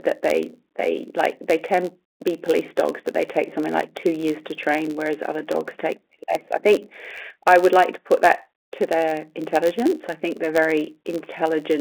that they they like they can be police dogs, but they take something like two years to train, whereas other dogs take less. I think I would like to put that to their intelligence. I think they're very intelligent,